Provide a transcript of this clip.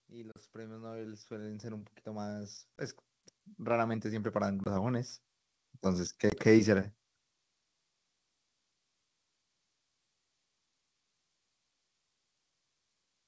y los premios Nobel suelen ser un poquito más, pues raramente siempre para anglosajones. Entonces, ¿qué, qué dice